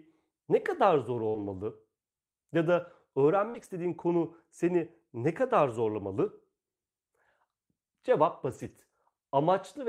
ne kadar zor olmalı? Ya da öğrenmek istediğin konu seni ne kadar zorlamalı? Cevap basit. Amaçlı